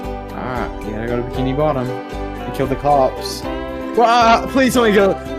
Alright, you gotta go to Bikini Bottom and kill the cops. Ah, please let me go.